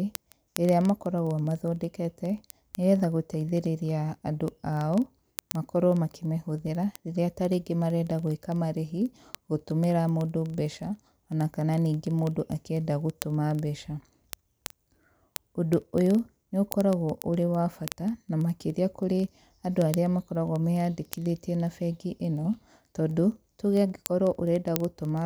ĩrĩa makoragwo mathondekete nĩgetha gũteithĩrĩria andũ ao makorwo makĩmĩhũthĩra rĩrĩa tarĩngĩ marenda gũĩka marĩhi, gũtũmĩra mũndũ mbeca ona kana ningĩ mũndũ akĩenda gũtũma mbeca. Ũndũ ũyũ nĩ ũkoragwo ũrĩ wa bata na makĩria kũrĩ andũ arĩa makoragwo meyandĩkithĩtie na bengi ĩno tondũ tuge angĩkorwo ũrenda gũtũma